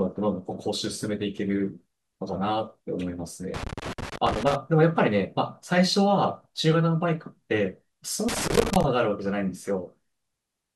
どんどんどんこう講習進めていけるのかなって思いますね。あの、まあ、でもやっぱりね、まあ、最初は中型のバイクって、そのすごいパワーがあるわけじゃないんですよ。